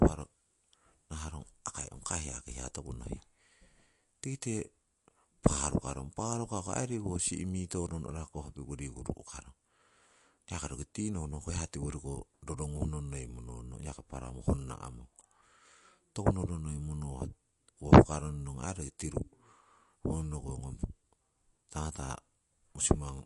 ukowaro naharong akai ong kai hiyaki tokunoi. Tikite parukarong, parukaku ho riku si' mitoro no'ra koh piku ru'karong. Nii ko yaki tinohno ong hiya tiworiko roronguhnong riku noi mononnong, ong yaki paramo honna'mong. Toku noru noi monoh owo hukarong nong, aii roki tiru honno ko ngong tata musimangi